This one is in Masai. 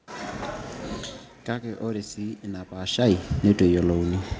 Kake ore sii ina paashai neitu eyiolouni.